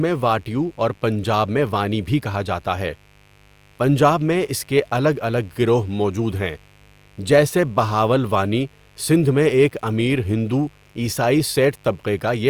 میں واڻيو اور پنجاب میں وانی بھی کہا جاتا ہے پنجاب میں اس کے الگ الگ گروہ موجود ہیں جیسے بہاول وانی سندھ میں ایک امیر ہندؤ، عیسائی سیٹ تبقے کا يہ